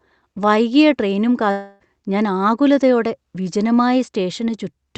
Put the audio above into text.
വൈകിയ ട്രെയിനും കാത്ത് ഞാൻ ആകുലതയോടെ വിജനമായ സ്റ്റേഷന് ചുറ്റും